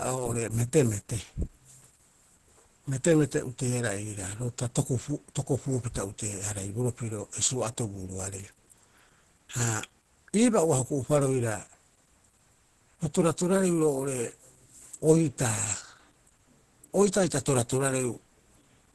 oo'ore Betebete. Betebete uteeara iira ro ta Tokopu'u pita uteeharaiboroo pirio hisu'o atobuuroarei. Ha iibaa ua huku'upa roira ro toratorareu roo'ore oitaa. Oitaa ita toratorareu.